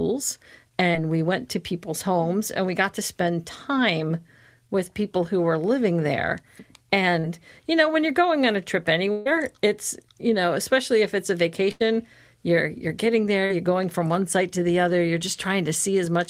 schools and we went to people's homes and we got to spend time with people who were living there. And, you know, when you're going on a trip anywhere, it's, you know, especially if it's a vacation, you're you're getting there, you're going from one site to the other, you're just trying to see as much